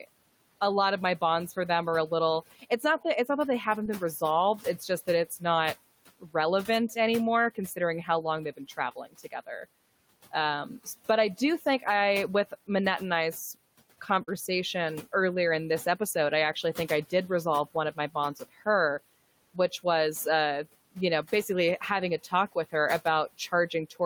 a lot of my bonds for them are a little. It's not that it's not that they haven't been resolved. It's just that it's not relevant anymore, considering how long they've been traveling together. Um, but I do think I with Manette and I's conversation earlier in this episode, I actually think I did resolve one of my bonds with her, which was. Uh, you know, basically having a talk with her about charging towards the